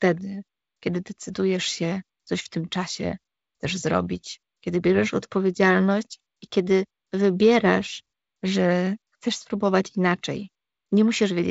wtedy, kiedy decydujesz się coś w tym czasie też zrobić, kiedy bierzesz odpowiedzialność i kiedy wybierasz, że chcesz spróbować inaczej. Nie musisz wiedzieć